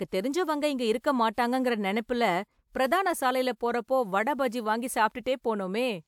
தெரிஞ்சவங்க இங்க இருக்க மாட்டாங்கங்கற நெனைப்புல, பிரதான சாலைல போறப்போ, வடை, பஜ்ஜி வாங்கி சாப்ட்டுட்டே போனோமே...